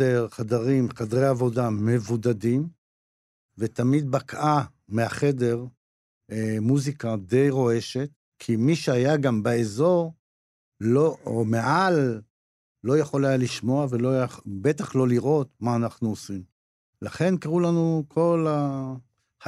חדרים, חדרי עבודה מבודדים, ותמיד בקעה מהחדר אה, מוזיקה די רועשת, כי מי שהיה גם באזור, לא, או מעל, לא יכול היה לשמוע ובטח לא לראות מה אנחנו עושים. לכן קראו לנו כל החיילים